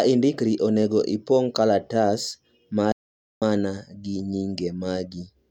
indikri, onego ipng kalatas mar man gi nyinge ni magi